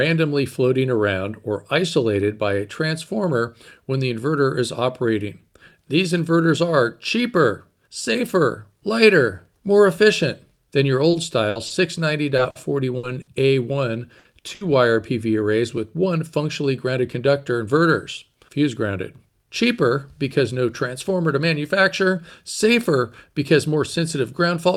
randomly floating around or isolated by a transformer when the inverter is operating. These inverters are cheaper, safer, lighter, more efficient than your old style 690.41A1 two wire PV arrays with one functionally grounded conductor inverters, fuse grounded. Cheaper because no transformer to manufacture, safer because more sensitive ground fault